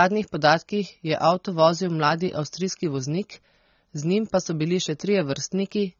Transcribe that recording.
neuradnih podatkih je avto vozil mladi avstrijski voznik, z njim pa so bili še trije vrstniki,